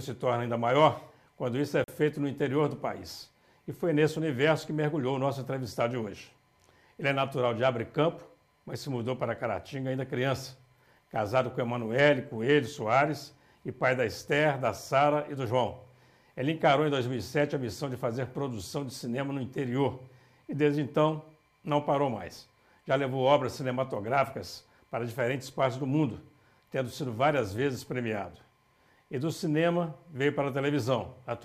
se torna ainda maior quando isso é feito no interior do país. E foi nesse universo que mergulhou o nosso entrevistado de hoje. Ele é natural de Abre Campo, mas se mudou para Caratinga ainda criança casado com Emanuele Coelho Soares e pai da Esther, da Sara e do João. Ele encarou em 2007 a missão de fazer produção de cinema no interior e desde então não parou mais. Já levou obras cinematográficas para diferentes partes do mundo, tendo sido várias vezes premiado. E do cinema veio para a televisão.